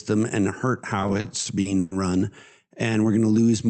system and hurt how it's being run and we're going to lose